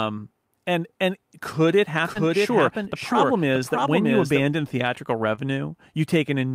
um, and and could it happen sure the problem is that when you abandon theatrical revenue you take an